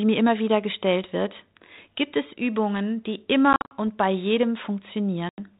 mir immer wieder gestellt wird. Gibt es Übungen, die immer und bei jedem funktionieren?